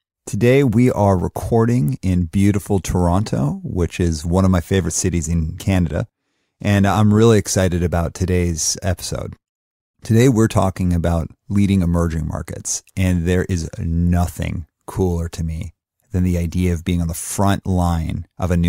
Today we are recording in beautiful Toronto, which is one of my favorite cities in Canada, and I'm really excited about today's episode. Today we're talking about leading emerging markets, and there is nothing cooler to me than the idea of being on the front line of a new